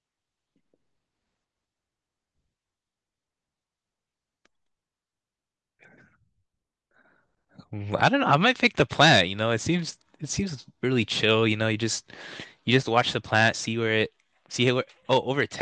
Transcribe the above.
Mm, I don't know. I might pick the plant. You know, it seems it seems really chill. You know, you just you just watch the planet, see where it, see where, oh, over 10